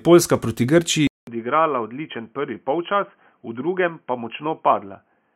Poljska proti Grčiji odigrala odličen prvi polčas, v drugem pa močno padla.